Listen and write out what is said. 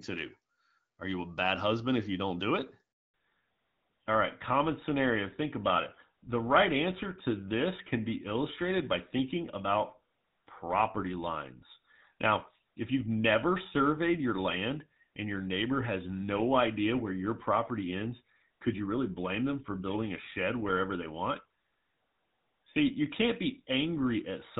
to do? Are you a bad husband if you don't do it? All right. Common scenario. Think about it. The right answer to this can be illustrated by thinking about property lines. Now, if you've never surveyed your land and your neighbor has no idea where your property ends, could you really blame them for building a shed wherever they want? See, you can't be angry at